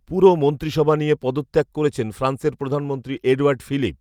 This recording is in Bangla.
পুরো মন্ত্রিসভা নিয়ে পদত্যাগ করেছেন ফ্রান্সের প্রধানমন্ত্রী এ্যডওয়ার্ড ফিলিপ